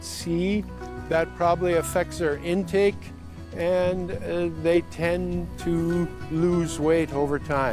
see, that probably affects their intake and uh, they tend to lose weight over time.